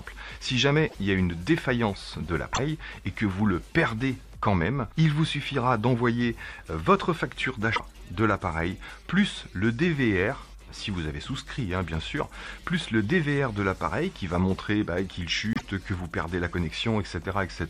Si jamais il y a une défaillance de l'appareil et que vous le perdez quand même, il vous suffira d'envoyer votre facture d'achat de l'appareil plus le DVR si vous avez souscrit, hein, bien sûr, plus le DVR de l'appareil qui va montrer bah, qu'il chute, que vous perdez la connexion, etc., etc.